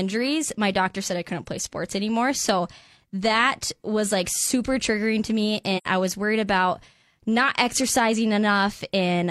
injuries, my doctor said I couldn't play sports anymore. So that was like super triggering to me, and I was worried about not exercising enough and